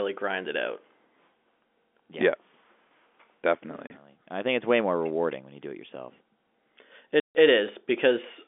grind it out. Yeah. yeah. Definitely. I think it's way more rewarding when you do it yourself. It it is because